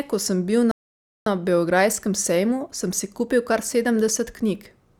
ko sem bil na beograjskem sejmu, sem si kupil kar sedemdeset knjig.